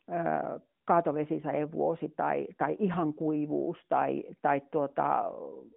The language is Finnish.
vuosi tai, tai ihan kuivuus tai, tai tuota,